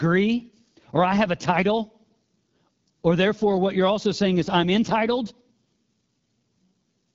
degree or i have a title or therefore what you're also saying is i'm entitled